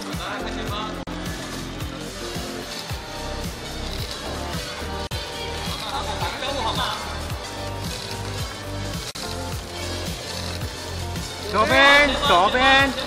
左边，左边，